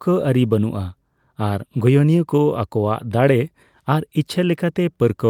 ᱟᱹᱨᱤ ᱵᱟᱹᱱᱩᱜᱼᱟ ᱟᱨ ᱜᱚᱭᱚᱱᱤᱭᱟᱹ ᱠᱚ ᱟᱠᱳᱣᱟᱜ ᱫᱟᱲᱮ ᱟᱨ ᱤᱪᱪᱷᱟᱹ ᱞᱮᱠᱟᱛᱮ ᱯᱟᱹᱨᱠᱟᱹᱜ